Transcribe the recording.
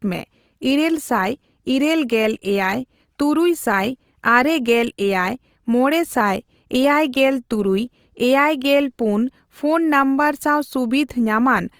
ᱢᱮ ᱤᱨᱟᱹᱞ ᱥᱟᱭ ᱤᱨᱟᱹᱞ ᱜᱮᱞ ᱮᱭᱟᱭ, ᱛᱩᱨᱩᱭ ᱥᱟᱭ ᱟᱨᱮ ᱜᱮᱞ ᱮᱭᱟᱭ, ᱢᱚᱲᱮ ᱥᱟᱭ ᱮᱭᱟᱭ ᱜᱮᱞ ᱛᱩᱨᱩᱭ ,ᱮᱭᱟᱭ ᱜᱮᱞ ᱯᱩᱱ, ᱯᱷᱚᱱ ᱱᱚᱢᱵᱚᱨ ᱥᱟᱣ ᱥᱩᱵᱤᱫᱷ ᱧᱟᱢᱟᱱ